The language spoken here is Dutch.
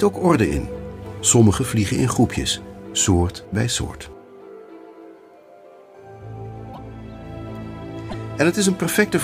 ook orde in. Sommige vliegen in groepjes, soort bij soort. En het is een perfecte